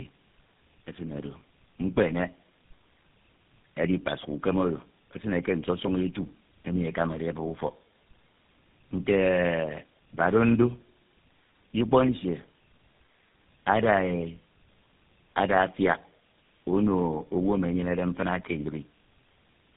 e, esine do. Mkarek kpasuk ukem oro, esine kotu nsọnsọñ ete enu ekamade ebup ufọk. Nte badondo, ikpọk nsie ada e ada afiak ono owu emi enyenede mfña ke idibi